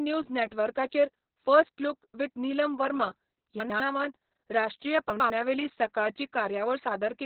News नॅटवर्काचेर first look with Neelam Verma ह्या नांवान राष्ट्रीय पावंड्यावेली सकाळची कार्यावळ सादर केली.